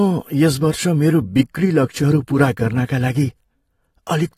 यस वर्ष मेरो बिक्री लक्ष्यहरू पुरा गर्नाका लागि अलिक